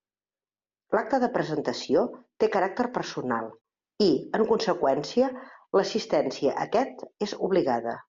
L'acte de presentació té caràcter personal i, en conseqüència, l'assistència a aquest és obligada.